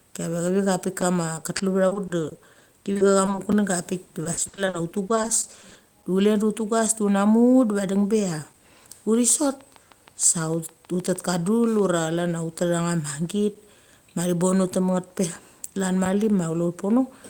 Kama chevi cha pik kama ketlu va ut da kevi cha mu kununga pik diva sik klan uthugas du chule tugas du chule uthugas du una mu diva be a uthi sot, sa utet ka dul ura chlan uteti ngama git ma thi bon ut them nget pe. Klan mali ma chule ut pono,